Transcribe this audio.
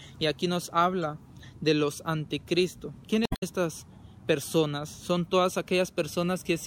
y aquí nos habla de los anticristos. ¿Quiénes estas personas son todas aquellas personas que se